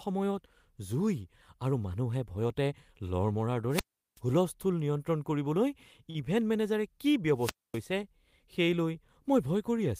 সময়ত জুই আৰু মানুহে ভয়তে লৰ মৰাৰ হুলস্থুল নিয়ন্ত্ৰণ কৰিবলৈ ইভেণ্ট মেনেজাৰে কি লৈছে সেই লৈ মই ভয় কৰি